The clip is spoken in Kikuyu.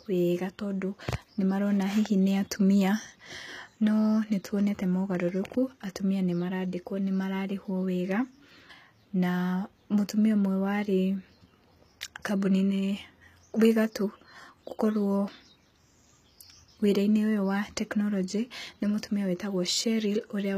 wega, tondũ nĩmarona hihi nĩ atumia, no nĩ tuonete mogarũrũku, atumia nĩmarandĩkwo, nĩmararĩhwo wega, na mũtumia ũmwe warĩ kambuni-inĩ, wĩ gatũũ gũkorwo wĩra-inĩ ũyũ wa tekinoronjĩ nĩ mũtumia wĩtagwo Sherril ũrĩa